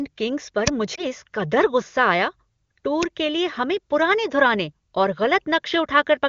Kings पर मुझे इस कदर गुस्सा आया, टूर के लिए हमें पुराने धुराने और गलत नक्शे उठा कर